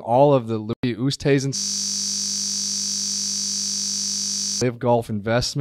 all of the Louis Oosthuizen live golf investments